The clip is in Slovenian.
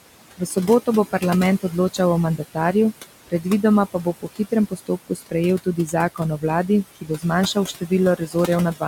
V soboto bo parlament odločal o mandatarju, predvidoma pa bo po hitrem postopku sprejel tudi zakon o vladi, ki bo zmanjšal število resorjev na